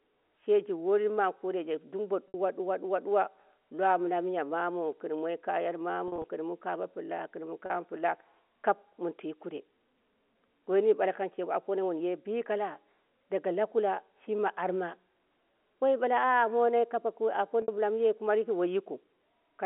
sheji worin kureije dumbo ɗuwa ɗuwa ɗuwa lu a mɨna miya mamu gin maoi kawu gan mamu gɨn kamo aɨla gɨn mɨ kamo pɨla kap mɨn lwi kure, woi nini akan cewa apono wum ye bikala daga lakula shimi ma arma oi ɓale a a mone kape apono mɨye kumar yikɨu woi yikɨu